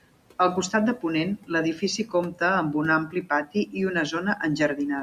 Al costat de ponent l'edifici compta amb un ampli pati i una zona enjardinada.